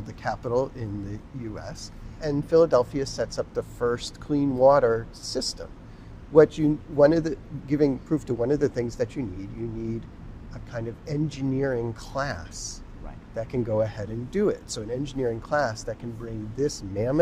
the Capitol in the U.S. And Philadelphia sets up the first clean water system. What you one of the giving proof to one of the things that you need, you need a kind of engineering class right. that can go ahead and do it. So an engineering class that can bring this mammoth